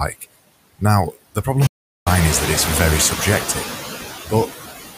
like. Now, the problem design is that it's very subjective, but